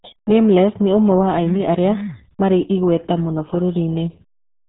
Nameless nĩ ũmwe wa aini arĩa marĩ igweta mũno bũrũri-inĩ wa Kenya.